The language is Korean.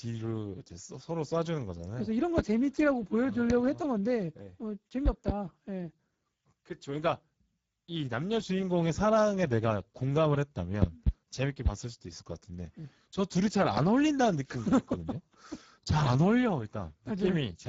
뒤로 이제 서, 로 쏴주는 거잖아요. 그래서 이런 거 재밌지라고 보여주려고 아, 했던 건데 네. 어, 재미없다. 예. 그쵸. 그러니까 이 남녀 주인공의 사랑에 내가 공감을 했다면 재밌게 봤을 수도 있을 것 같은데 네. 저 둘이 잘 안 어울린다는 느낌이 들었거든요. 잘 안 어울려 일단 느낌이 맞아요.